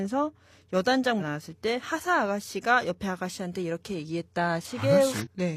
여단장 나왔을 때 하사 아가씨가 옆에 아가씨한테 이렇게 얘기했다 시계 아가씨? 네